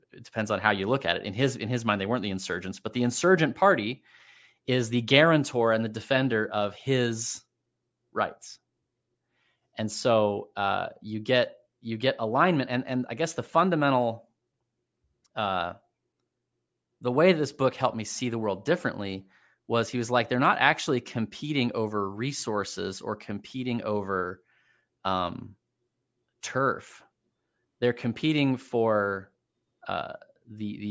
it depends on how you look at it. In his in his mind, they weren't the insurgents, but the insurgent party is the guarantor and the defender of his rights. And so uh, you get you get alignment, and and I guess the fundamental, uh, the way this book helped me see the world differently was he was like they're not actually competing over resources or competing over um, turf they're competing for uh, the the